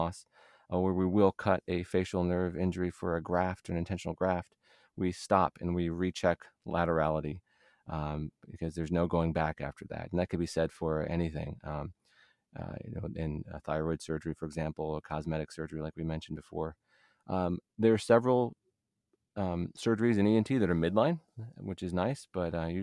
loss uh, where we will cut a facial nerve injury for a graft, or an intentional graft, we stop and we recheck laterality um, because there's no going back after that. And that could be said for anything. Um, uh, you know, in uh, thyroid surgery, for example, cosmetic surgery, like we mentioned before. Um, there are several um, surgeries in ENT that are midline, which is nice, but uh,